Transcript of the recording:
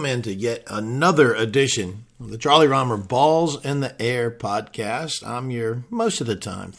into yet another edition of the Charlie Rymer Balls in the Air podcast. I'm your most of the time